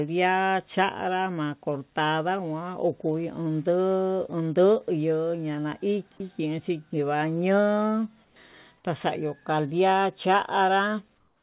chanra ma'a, cortada muan onyai utuu ndoño ndana ichí chinxii chiva'a ño'o kalxayu kandia chanrá